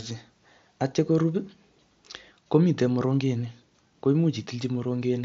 Atya korub, komitei morongenik. Ko imuch itilchi morongenik,